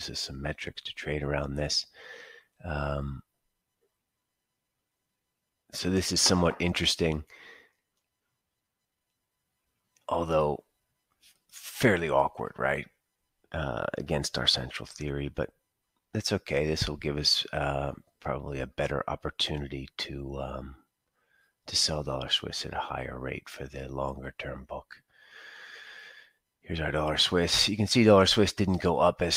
us some metrics to trade around this. Um, so this is somewhat interesting, although fairly awkward, right? Uh, against our central theory, but that's okay. This will give us uh, probably a better opportunity to um, to sell dollar Swiss at a higher rate for the longer term book. Here's our dollar Swiss. You can see dollar Swiss didn't go up as